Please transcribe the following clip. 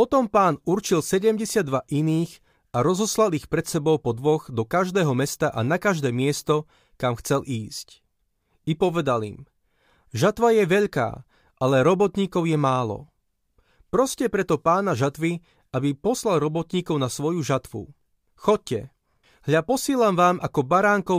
Potom pán určil 72 iných a rozoslal ich pred sebou po dvoch do každého mesta a na každé miesto, kam chcel ísť. I povedal im, žatva je veľká, ale robotníkov je málo. Proste preto pána žatvy, aby poslal robotníkov na svoju žatvu. Chodte, hľa posílam vám ako baránkov